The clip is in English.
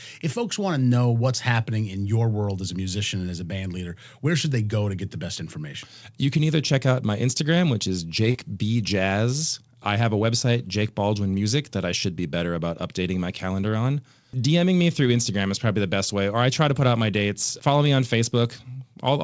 If folks want to know what's happening in your world as a musician and as a band leader, where should they go to get the best information? You can either check out my Instagram, which is Jake B Jazz I have a website, Jake Baldwin Music, that I should be better about updating my calendar on. DMing me through Instagram is probably the best way, or I try to put out my dates. Follow me on Facebook, all,